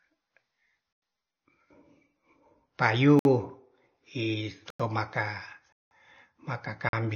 payuu i tomaka maka kambing